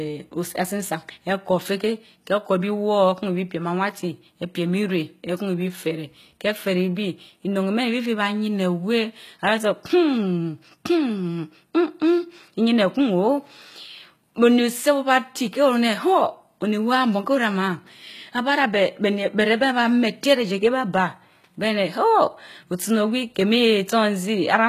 ech ko esisa, ekor teh ken. keh koribil woor, kun ibil piem. anwati epiem ireh, ekun ibii kun feh reh, keh reh ibii, nnun mehn itifch ibaa yiineh weh atso hmmm hmmm mmmn, igineh hun o! ben ni set obati keh orun neh huh! oni wan bonkeh oramaa abarah beh benii, beh regwen ehbah meh etiereh dietkeh ba bah, beh mun e nel aram ibon huh! Otsinogwi kehmii isanzi